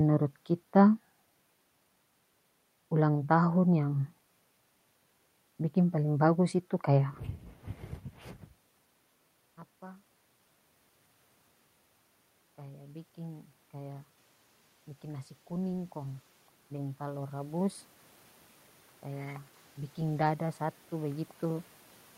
menurut kita ulang tahun yang biking paling bagus itu kaya apa kaya biking-kaya biking nasi kuning kong deng talor rabus kaya biking dada satu bagitu